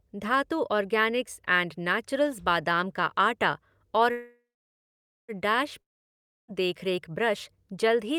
धातु organics and naturals बादाम का आटा और डैश देखरेख ब्रश जल्द ही